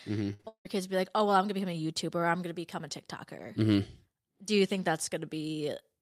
mm-hmm. kids be like, oh, well, I'm going to become a YouTuber, I'm going to become a TikToker. Mm-hmm. Do you think that's going to be